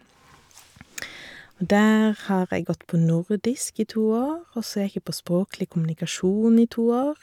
Og der har jeg gått på nordisk i to år, og så gikk jeg på språklig kommunikasjon i to år.